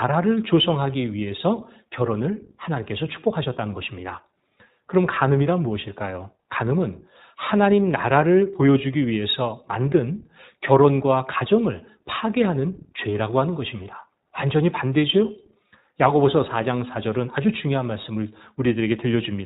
나라를 조성하기 위해서 결혼을 하나님께서 축복하셨다는 것입니다. 그럼 간음이란 무엇일까요? 간음은 하나님 나라를 보여주기 위해서 만든 결혼과 가정을 파괴하는 죄라고 하는 것입니다. 완전히 반대죠? 야고보서 4장 4절은 아주 중요한 말씀을 우리들에게 들려줍니다.